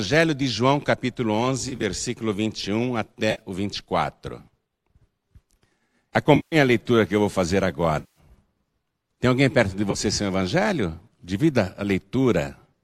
Evangelho de João, capítulo 11, versículo 21 até o 24. Acompanhe a leitura que eu vou fazer agora. Tem alguém perto de você sem o evangelho? Divida a leitura.